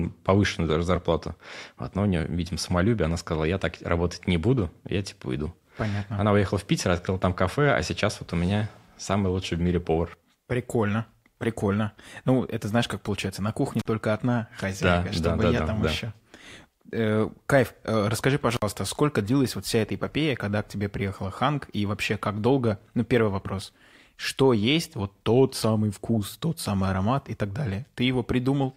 повышенную даже зарплату. Вот, но у нее, видим, самолюбие. Она сказала, я так работать не буду, я типа уйду. Понятно. Она уехала в Питер, открыла там кафе, а сейчас вот у меня самый лучший в мире повар. Прикольно. Прикольно. Ну, это знаешь, как получается, на кухне только одна хозяйка, да, чтобы да, я да, там да. еще. Э, кайф, э, расскажи, пожалуйста, сколько длилась вот вся эта эпопея, когда к тебе приехала Ханг, и вообще как долго, ну, первый вопрос, что есть вот тот самый вкус, тот самый аромат и так далее? Ты его придумал,